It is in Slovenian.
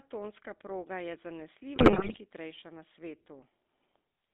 maratonska proga je zanesljivo najhitrejša na svetu.